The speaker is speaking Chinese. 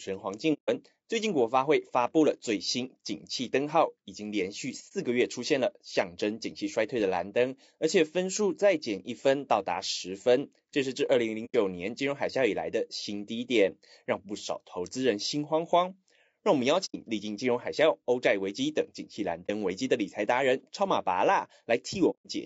持人黄静文。最近，国发会发布了最新景气灯号，已经连续四个月出现了象征景气衰退的蓝灯，而且分数再减一分，到达十分，这是自二零零九年金融海啸以来的新低点，让不少投资人心慌慌。让我们邀请历经金融海啸、欧债危机等景气蓝灯危机的理财达人超马拔拉来替我解